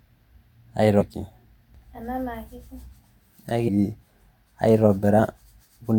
Ekiindim aitobiraki